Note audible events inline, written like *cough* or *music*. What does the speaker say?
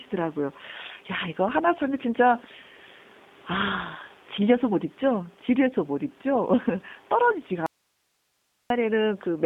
하시더라고요. 야, 이거 하나 사면 진짜, 아, 질려서 못 입죠? 지루해서 못 입죠? *laughs* 떨어지지가 옛날에는 그